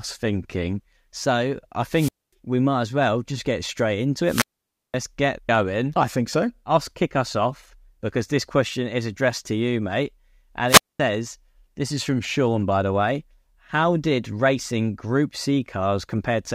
us thinking. So I we might as well just get straight into let's get going. I think so. I'll kick us off because this question is addressed to you, mate. And says, this is from Sean, by the way. How did racing Group C cars compared to